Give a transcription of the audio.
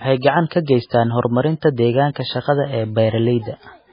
Waxay gacan ka geystaan ??horumarinta deegaanka shaqada ee beeralayda.